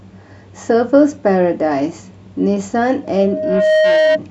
Surfer's Paradise Nissan and Yishion